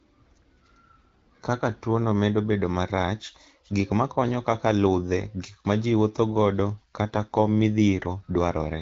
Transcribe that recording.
Kaka tuwono medo bedo marach, gik makonyo kaka ludhe, gik ma ji wuotho godo, kata kom midhiro dwarore.